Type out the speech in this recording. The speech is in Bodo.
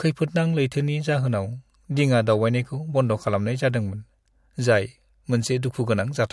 खैफोदनां लैथोनि जाहोनाव दिङा दावबायनायखौ बन्द खालामनाय जादोंमोन, जाय मोनसे दुखु गोनां